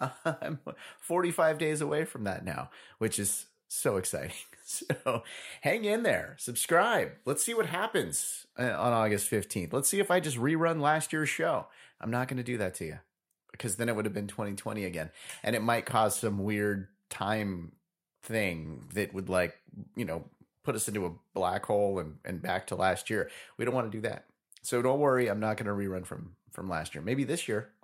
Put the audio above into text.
I'm 45 days away from that now, which is so exciting. So hang in there, subscribe. Let's see what happens uh, on August 15th. Let's see if I just rerun last year's show. I'm not going to do that to you because then it would have been 2020 again. And it might cause some weird time thing that would, like, you know, put us into a black hole and, and back to last year. We don't want to do that. So don't worry, I'm not going to rerun from from last year. Maybe this year